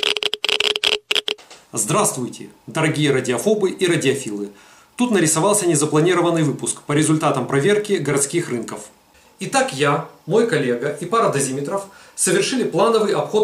Здравствуйте, дорогие радиофобы и радиофилы. Тут нарисовался незапланированный выпуск по результатам проверки городских рынков. Итак, я, мой коллега и пара дозиметров совершили плановый обход